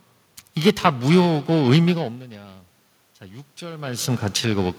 이게 다 무효고 의미가 없느냐. 자, 6절 말씀 같이 읽어볼까요?